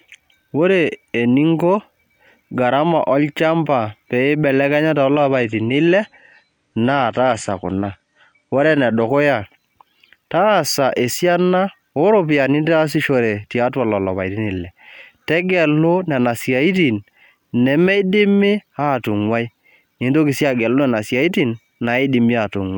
Ore eninko, gharama olchamba peibelekenya tolapaitin ile, naa taasa kuna. Ore enedukuya, taasa esiana oropiyiani nitaasishore tiatua lolo apatin ile. Tegelu nena siaitin nemeidimi atung'uai. Nintoki si agelu nena siaitin, naidimi atung'uai.